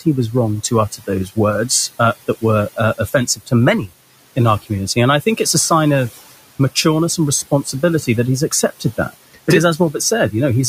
he was wrong to utter those words uh, that were uh, offensive to many in our community. And I think it's a sign of matureness and responsibility that he's accepted that. Because as Robert said, you know, he's